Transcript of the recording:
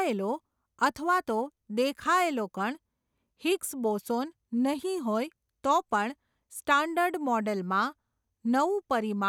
અથવા તો, દેખાએલો કણ, હિગ્સ બોસોન, નહીં હોય, તો પણ, સ્ટાન્ડર્ડ મોડલમાં, નઊં પરિમાણ,